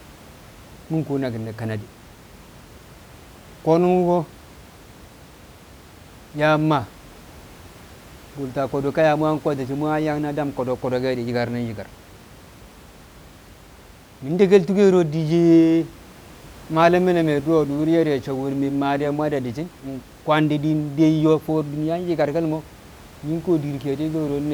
mṵ kṵwo naki̱ ne̱ Kanadi̱, ko̱nu̱n wṵko̱ yaa mmaa bṵlto̱ ko̱dṵ ka yang kwe̱e̱ti̱ she̱ mṵ yang dam ko̱do̱ko̱ ke̱ nyi̱karnin nyikar. Mi̱ de tṵṵ ke̱ro̱ di̱she malṵme̱ me̱ dṵro̱ dur nye̱r ye̱ so̱ mmaa mwadde nkwandi̱ di̱ de nyo̱o̱ fo̱o̱r diin yang nyikar mo̱, mi̱ kuwo dir keedo ke̱ro̱